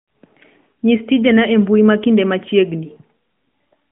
nyis tijena e mbui ma kinde machiegni